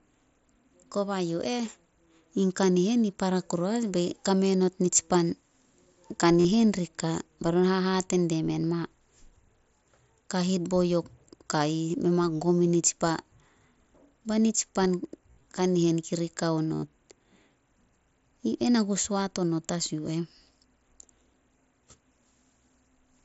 Koba yu eh, in kanihen para kuru as be kame not tsi pan kanihen ri ka. Be run hahate diemen ma kahit bo yo ka ih, men ma gom nitsi pan kanihen kari kao not. Na ku soat onot as yu eh.